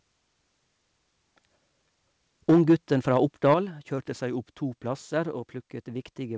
Unggutten fra Oppdal kjørte seg opp to plasser og plukket viktige